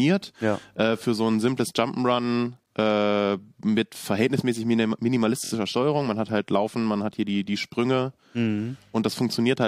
Ja. Äh, für so ein simples Jump'n'Run äh, mit verhältnismäßig minim minimalistischer Steuerung, man hat halt Laufen, man hat hier die, die Sprünge mhm. und das funktioniert halt